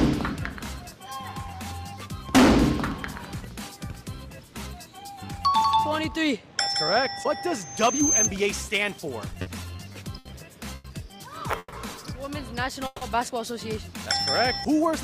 Twenty-three. That's correct. What does WNBA stand for? Women's National Basketball Association. That's correct. Who wears